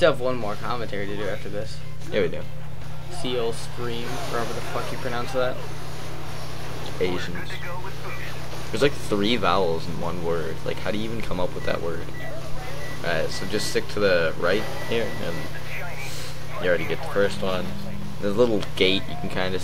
have one more commentary to do after this. Yeah, we do. Seal Scream, however the fuck you pronounce that. Asians. There's like three vowels in one word. Like, how do you even come up with that word? Alright, so just stick to the right here, and you already get the first one. There's a little gate you can kind of